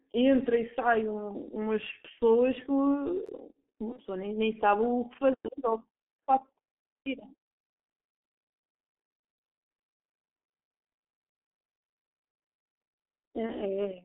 entra e sai um- umas pessoas que uma pessoa nem, nem sabe o que fazer, ou se quase se tira. É, é. é.